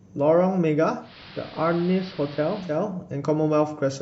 Lorong Mega The Ardennes Hotel and Commonwealth Crescent